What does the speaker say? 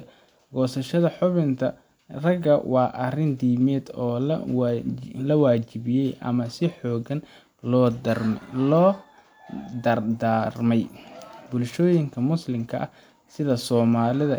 goosashada xubinta ragga waa arrin diimeed oo la waajibiyay ama si xooggan loo dardaarmay. Bulshooyinka muslimiinta ah, sida Soomaalida